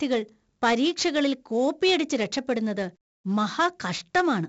പരീക്ഷകളിൽ കോപ്പിയടിച്ച് രക്ഷപ്പെടുന്നത് മഹാകഷ്ടമാണ്.